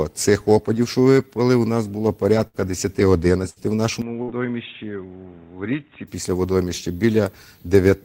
цих опадів, що випали, у нас було порядка 10-11 в нашому водойміщі, в річці після водойміща біля 9.